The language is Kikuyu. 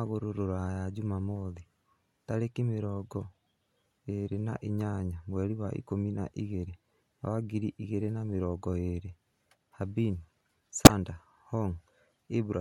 magũrũ Rũraya Jumamothi, tarekĩ mĩrongoĩĩri na inyanya, mweri wa ikũmi na igirĩ wa ngiri igĩrĩ na mĩrongo ĩĩrĩ: Harbin, Sander, Hong,